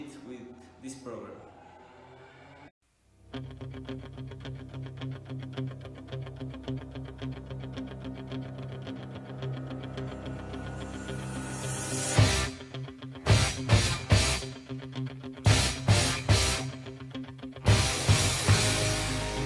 it with this program.